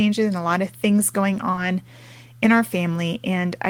changes and a lot of things going on in our family, and I